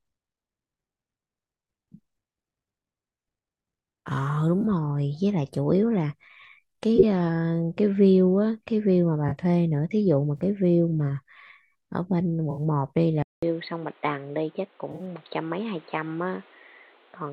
ờ đúng rồi với lại chủ yếu là cái ờ, cái view á cái view mà bà thuê nữa thí dụ mà cái view mà ở bên quận một đi là view sông Bạch Đằng đi chắc cũng một trăm mấy hai trăm á còn